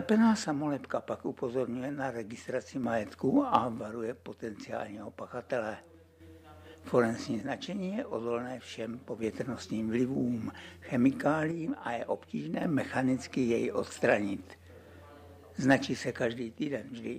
Nalepená samolepka pak upozorňuje na registraci majetku a varuje potenciálního pachatele. Forensní značení je odolné všem povětrnostním vlivům, chemikáliím a je obtížné mechanicky jej odstranit. Značí se každý týden, vždy